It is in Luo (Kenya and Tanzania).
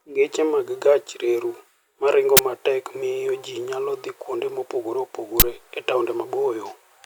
Geche mag gach reru ma ringo matek miyo ji nyalo dhi kuonde mopogore opogore e taonde maboyo.